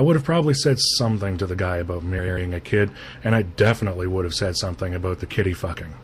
would have probably said something to the guy about marrying a kid, and I definitely would have said something about the kitty fucking.